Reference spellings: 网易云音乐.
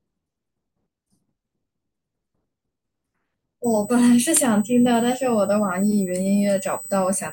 我本来是想听的，但是我的网易云音乐找不到我想